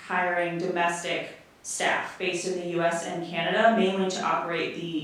hiring domestic staff based in the U.S. and Canada, mainly to operate the